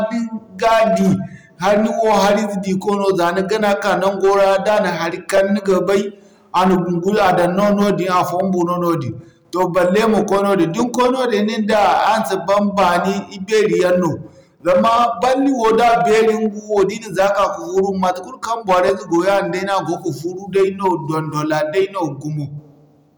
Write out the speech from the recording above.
da ni ga di hala nin wo harize di ko no za ni gana ka nango ra da na hari kar ni ga bay, a na gunguri a daŋ no noodin, a fombu no noodin. Toh balle ma koy noodin, din koy noodin nin da araŋ si ban baani, i beeri yaŋ no. Zama balli wo da beeri ɲga wo da i na zaaka ka furu matekaŋ bora'ize go yaadin day no a go ga furu day no dondola day no gumo.